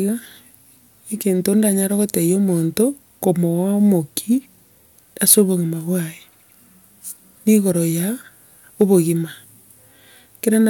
iga, egento ndanyare kotebia omonto, komoa omokia, ase obogima bwaye, nigoro ya obogima. Ekero